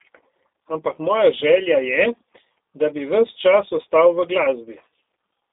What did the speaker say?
Ampak moja želja je, da bi ves čas ostal v glasbi.